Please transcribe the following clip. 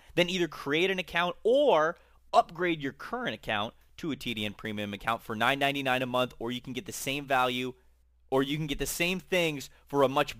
then either create an account or upgrade your current account to a TDN premium account for $9.99 a month, or you can get the same value or you can get the same things for a much